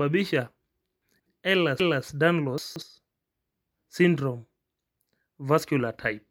naisababisha Ehlers Danlos syndrome, vasculer type?